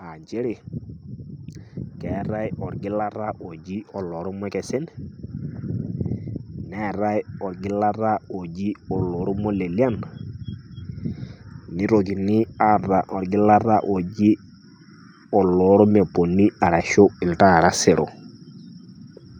a njere, keetai orgilata oji olormakesen neetai orgilata oji oloormolelian, nitokini ataa orgilata oji olormeponi arashu iltaatasero.